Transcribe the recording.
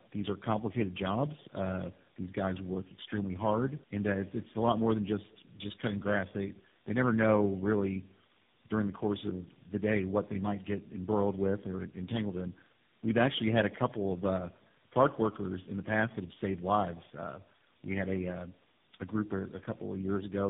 These are complicated jobs. Uh, these guys work extremely hard, and uh, it's it's a lot more than just just cutting grass. They they never know really during the course of the day what they might get embroiled with or entangled in. We've actually had a couple of uh, park workers in the past that have saved lives. Uh, we had a uh, a group a, a, couple of years ago